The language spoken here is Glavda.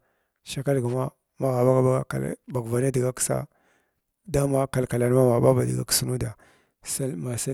shakalg ma maɓagha ɓag ma ɓagva nidaga ksa dama kalkalmiyama ɓa ba dga ks nuda sal na sal